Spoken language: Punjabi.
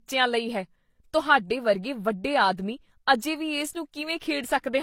ਬੱਚਿਆਂ ਲਈ ਹੈ। ਤੁਹਾਡੇ ਵਰਗੇ ਵੱਡੇ ਆਦਮੀ ਅਜੇ ਵੀ ਇਸ ਨੂੰ ਕਿਵੇਂ ਖੇਡ ਸਕਦੇ